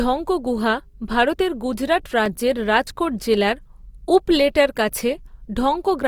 ঢঙ্ক গুহা ভারতের গুজরাট রাজ্যের রাজকোট জেলার উপলেটার কাছে ঢঙ্ক